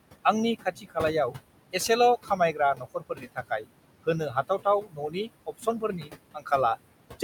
आंनि खाथि-खालायाव एसेल' खामायग्रा नखरफोरनि थाखाय होनो हाथावथाव न'नि अप्शनफोरनि आंखाला